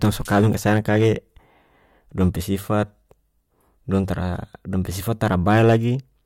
tong so kawing kasana kage dong pe sifat dong tara dong pe sifat tara bae lagi